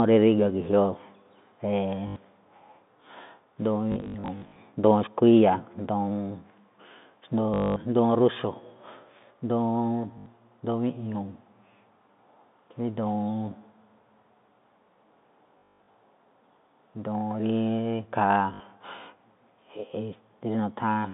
rí ríga̱ ge̱jioꞌ, duun wíꞌñu̱u̱, duun xkuíya̱, duun xndú rúxo̱n, duun wíꞌñu̱u̱, duun, duun rí ikaa nutháán